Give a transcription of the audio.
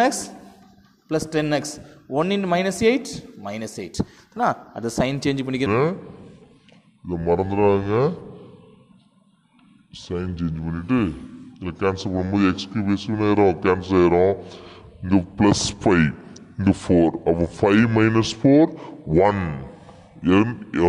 X plus ten x one into minus eight minus eight அதை sign change பண்ணிக்கிறேன் இதை மறந்துடாங்க சைன் சேஞ்ச் பண்ணிவிட்டு இல்லை கேன்சல் பண்ணும்போது எக்ஸ் கியூப் எக்ஸ் நேரம் கேன்சல் ஆயிரும் இங்கே ப்ளஸ் ஃபைவ் இங்கே ஃபோர் அப்போ ஃபைவ் மைனஸ் ஃபோர் ஒன் என்